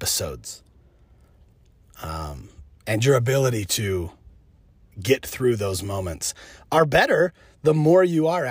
episodes, um, and your ability to get through those moments are better the more you are